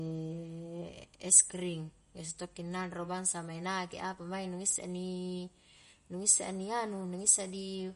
eksrim, biasa tokki nanro bangsa mae naget apa mae nu nu ngisse a ni nu ngissea ni anu, nu issea